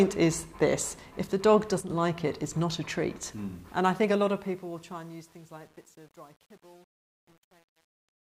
is this, if the dog doesn't like it, it's not a treat. Mm. And I think a lot of people will try and use things like bits of of dry kibble mm. in training. And